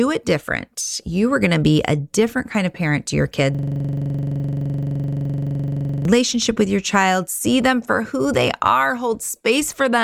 it different. You were going to be a different kind of parent to your kids. relationship with your child, see them for who they are, hold space for